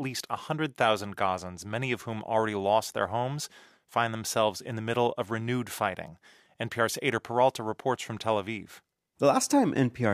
least 100,000 Gazans, many of whom already lost their homes, find themselves in the middle of renewed fighting. NPR's Eyder Peralta reports from Tel Aviv. The last time NPR